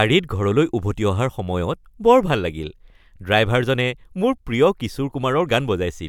গাড়ীত ঘৰলৈ উভতি অহাৰ সময়ত বৰ ভাল লাগিল। ড্ৰাইভাৰজনে মোৰ প্ৰিয় কিশোৰ কুমাৰৰ গান বজাইছিল।